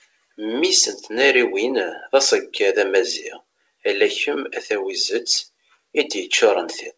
mmi-s n tnariwin d aseggad amaziɣ ala kem a tawizet i d-yeččuren tiṭ